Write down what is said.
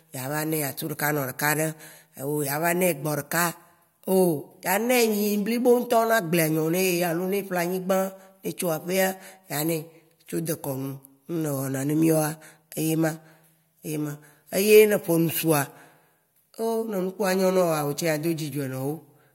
Ya va nɛ atsu ɖéka nɔ ɖeka ɖe. O ya va nɛ gbɔ ɖeka ɖe, o, ya va nɛ ényi blibo ŋ'tɔ né agbléa nyɔ̃ neye alo ne yé ƒlé anyigba e tso aƒea, ya nɛ. Tso dékɔnu, nuyi ne be wɔna ne mia, éyé mã ema. Eyé ne eƒenu sũa, oh! né nukua nyo na woa, otsã, a do dzidzɔ na wo.